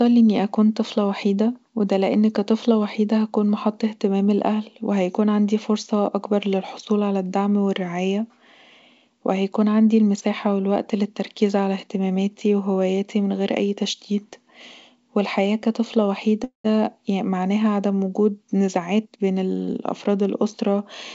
اني اكون طفله وحيده وده لأني كطفله وحيده هكون محط اهتمام الأهل وهيكون عندي فرصة أكبر للحصول علي الدعم والرعاية وهيكون عندي المساحه والوقت للتركيز علي اهتمامتي وهواياتي من غير اي تشتيت والحياة كفطله ونيدها معناها عدم وجود نزاعات بين افراد الأسرة